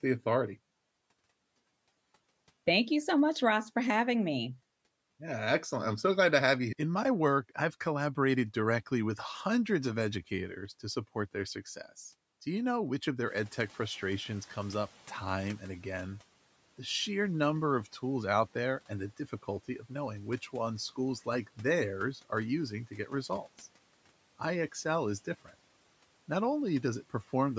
The Authority. Thank you so much, Ross, for having me. Yeah, excellent. I'm so glad to have you. In my work, I've collaborated directly with hundreds of educators to support their success. Do you know which of their edtech frustrations comes up time and again? The sheer number of tools out there and the difficulty of knowing which ones schools like theirs are using to get results. IXL is different. Not only does it perform the